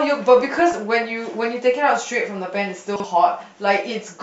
you but because when you when you take it out straight from the pan it's still hot like it's